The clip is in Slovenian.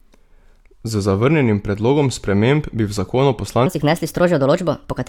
Z zavrnjenim predlogom sprememb bi v zakon o poslancih vnesli strožjo določbo, po